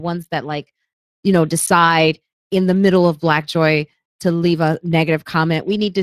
ones that, like, you know, decide in the middle of Black Joy to leave a negative comment, we need to